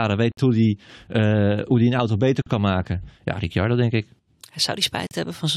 weet hoe die, hoe die een auto beter kan maken. Ja, Ricciardo denk ik. Zou die spijt hebben van zijn